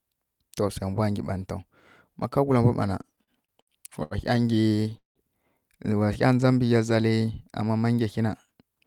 to wse mbwa ngyi ɓa nǝtaw ma kagula mbwu mana wahya ngyi wahya ndza mbǝ gha zali ama ma gha hyi na